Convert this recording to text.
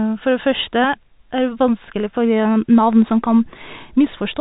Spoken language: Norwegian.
For det første er det vanskelig på grunn av navn som kan misforstås.